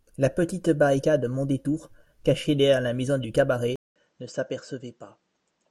La petite barricade Mondétour, cachée derrière la maison du cabaret, ne s'apercevait pas.